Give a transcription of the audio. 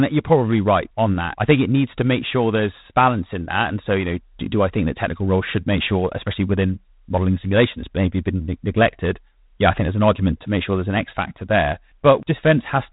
that you're probably right on that. I think it needs to make sure there's balance in that. And so, you know, do, do I think that technical roles should make sure, especially within modeling and simulation that's maybe been neglected, yeah, I think there's an argument to make sure there's an X factor there. But defense has